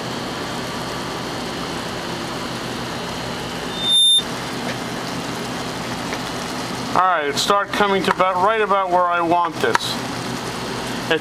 All right, it start coming to about right about where I want this. At